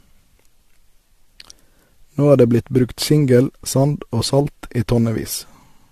Nå er det blitt brukt singel, sand og salt i tonnevis.